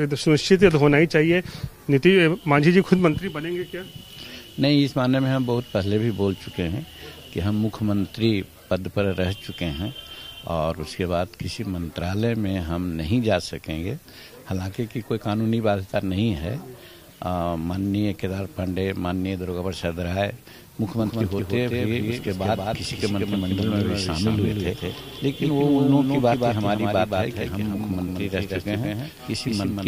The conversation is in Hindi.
सुनिश्चित होना ही चाहिए नीति मांझी जी खुद मंत्री बनेंगे क्या नहीं इस मामले में हम बहुत पहले भी बोल चुके हैं कि हम मुख्यमंत्री पद पर रह चुके हैं और उसके बाद किसी मंत्रालय में हम नहीं जा सकेंगे हालांकि कि कोई कानूनी बाध्यता नहीं है माननीय केदार पांडे माननीय दुर्गा प्रसाद राय मुख्यमंत्री होते भी उसके बाद किसी के मंत्रिमंडल में भी शामिल हुए थे लेकिन वो उन लोगों की बात ही हमारी बात है कि हम मुख्यमंत्री रह चुके हैं किसी मंत्री